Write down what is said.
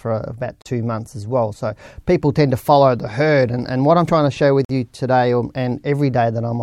for about two months as well. So people tend to follow the herd. And, and what I'm trying to share with you today or, and every day that I'm